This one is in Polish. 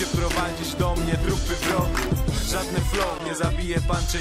cię prowadzić do mnie trupy wrogu. Żadne flow nie zabije